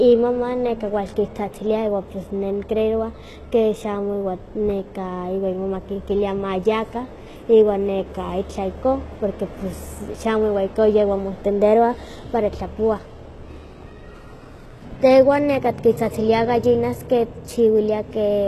imaman wal kitzahtzilia iwan pues neh nicreerowa que xamo iwan neka imama kilia ma yakah, iwan neka itlah ihkon, porque pues xamo iwa ihkon yehwa moentenderowah, para tlapowah. Tehwan neka tikintzahtzilia n gallinas ken tchiwilia ke